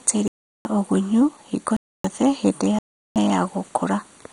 tĩri ũgunyu hingo ciothe hĩndĩ ya ya gũkũra